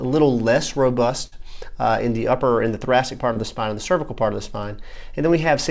a little less robust uh, in the upper, in the thoracic part of the spine and the cervical part of the spine. And then we have